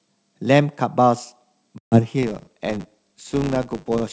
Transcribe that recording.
Lamb Kebabs hill and Samgeyopsal